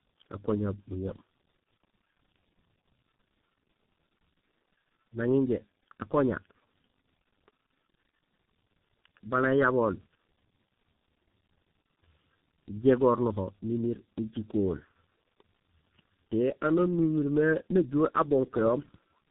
akoña bujeeb. Nang injé akoña bala iyabol ijégoor nuho nimiir éjikohol téé aan haan umiir mé najuhé abonkéhoom,